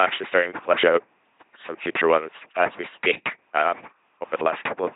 actually starting to flesh out some future ones as we speak um, over the last couple of